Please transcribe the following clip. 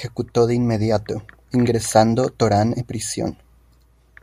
ejecutó de inmediato, ingresando Torán en prisión.